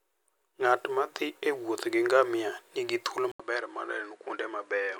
Ng'at ma thi e wuoth gi ngamia nigi thuolo maber mar neno kuonde mabeyo.